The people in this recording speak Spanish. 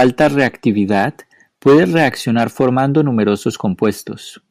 alta reactividad puede reaccionar formando numerosos compuestos.